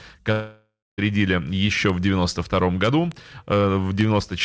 зарядили еще в 92 году. Э, в 94